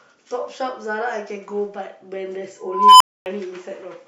top shop Zara I can go but when there's money inside my